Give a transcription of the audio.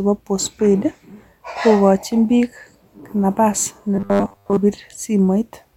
chebo postpaid kokochin biik Napa's nebo kosich chito simoit